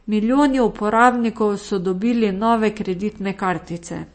Milijoni uporabnikov so dobili nove kreditne kartice.